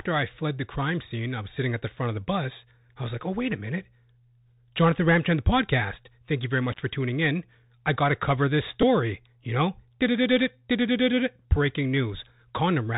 I fled the crime scene, I was sitting at the front of the bus. I was like, oh, wait a minute. Jonathan Ramcharan, the podcast. Thank you very much for tuning in. I got to cover this story, you know? Breaking news condom